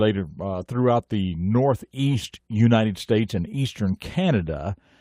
uh, throughout the northeast United States and eastern Canada